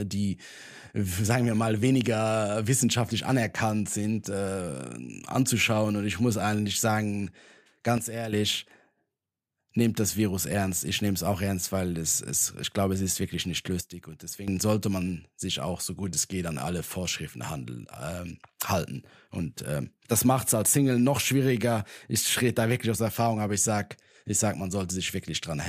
die, sagen wir mal, weniger wissenschaftlich anerkannt sind, äh, anzuschauen. Und ich muss eigentlich sagen, ganz ehrlich, nehmt das Virus ernst. Ich nehme es auch ernst, weil es, es, ich glaube, es ist wirklich nicht lustig und deswegen sollte man sich auch so gut es geht an alle Vorschriften handeln, ähm, halten. Und ähm, das macht es als Single noch schwieriger. Ich rede da wirklich aus Erfahrung, aber ich sag, ich sag, man sollte sich wirklich dran